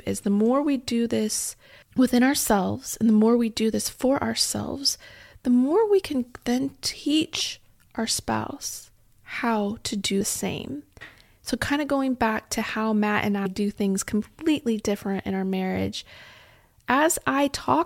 is the more we do this within ourselves and the more we do this for ourselves, the more we can then teach our spouse how to do same. So, kind of going back to how Matt and I do things completely different in our marriage, as I talk